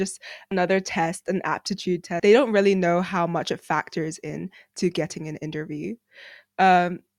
just another test, an aptitude test. They don't really know how much it factors in to getting an interview. Um,